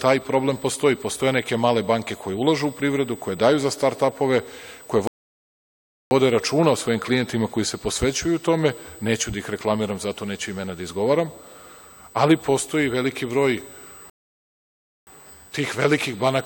taj problem postoji. Postoje neke male banke koje ulažu u privredu, koje daju za start upove koje vode računa o svojim klijentima koji se posvećuju tome. Neću da ih reklamiram, zato neću imena da izgovaram. Ali postoji veliki broj tih velikih banaka